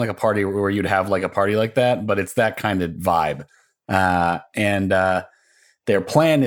like a party where you'd have like a party like that, but it's that kind of vibe. Uh, and uh, their plan